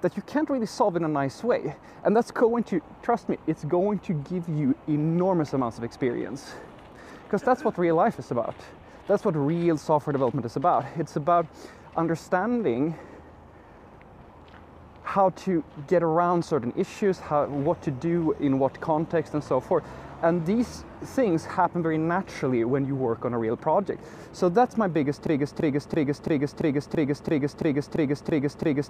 that you can't really solve in a nice way. And that's going to, trust me, it's going to give you enormous amounts of experience. Because that's what real life is about. That's what real software development is about. It's about understanding how to get around certain issues, how, what to do in what context, and so forth. And these things happen very naturally when you work on a real project. So that's my biggest tip.